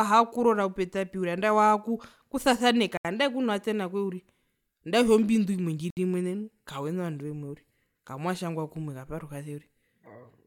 wahaa kurora pupetapi uriri nandae wahaa kusasaneka nandae kunovatena kwe uriri andae kutja ombindu imwe ndjiri mwene nu kawene ovandu vemwe uriri kamwatjangwa kumwe kaparukaze uriri